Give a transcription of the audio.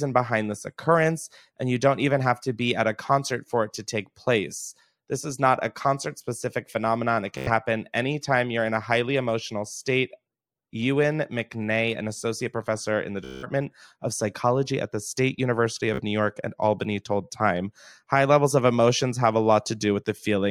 behind this occurrence, and you don't even have to be at a concert for it to take place. This is not a concert specific phenomenon. It can happen anytime you're in a highly emotional state Ewan McNay, an associate professor in the Department of Psychology at the State University of New York at Albany, told Time. High levels of emotions have a lot to do with the feelings